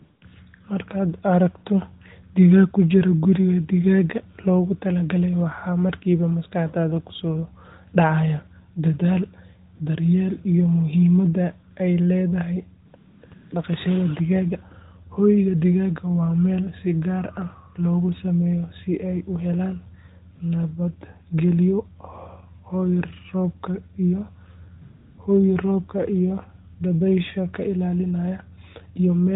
Markaad aragto digaag ku jira guri digaag loogu talagalay waxa markiiba maskaxdaada ku soo dhacaya dadaal, daryeel iyo muhiimadda ay leedahay dhaqashada digaagga. Hoyga digaagga waa meel si gaar ah loogu sameeyo si ay u helaan nabadgelyo, hoy roobka iyo dabaysha ka ilaalinaya, iyo meel